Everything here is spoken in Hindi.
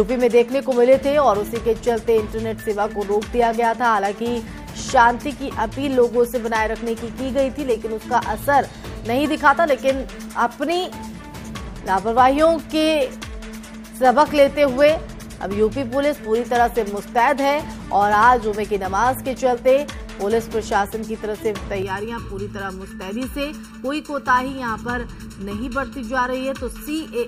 यूपी में देखने को मिले थे और उसी के चलते इंटरनेट सेवा को रोक दिया गया था हालांकि शांति की अपील लोगों से बनाए रखने की की गई थी लेकिन उसका असर नहीं दिखाता लेकिन अपनी लापरवाहियों के सबक लेते हुए अब यूपी पुलिस पूरी तरह से मुस्तैद है और आज जुमे की नमाज के चलते पुलिस प्रशासन की तरफ से तैयारियां पूरी तरह मुस्तैदी से कोई कोताही यहां पर नहीं बढ़ती जा रही है तो सीएए